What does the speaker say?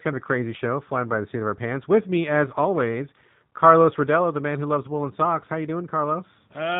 kind of a crazy show, flying by the seat of our pants. With me, as always, Carlos Rodello, the man who loves woolen socks. How you doing, Carlos? Uh,